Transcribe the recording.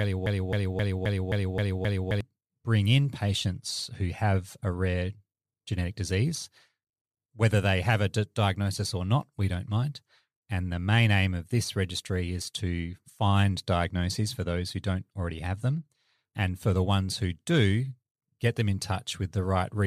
bring in patients who have a rare genetic disease. Whether they have a diagnosis or not, we don't mind. And the main aim of this registry is to find diagnoses for those who don't already have them. And for the ones who do, get them in touch with the right